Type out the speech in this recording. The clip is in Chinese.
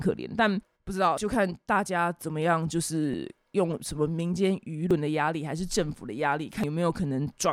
可怜。但不知道，就看大家怎么样，就是用什么民间舆论的压力，还是政府的压力，看有没有可能转